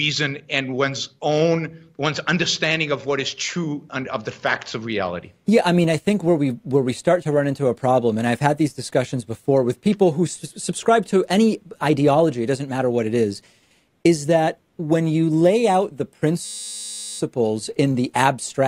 reason and one's own one's understanding of what is true and of the facts of reality. Yeah, I mean, I think where we where we start to run into a problem, and I've had these discussions before with people who subscribe to any ideology, it doesn't matter what it is, is that when you lay out the principles in the abstract,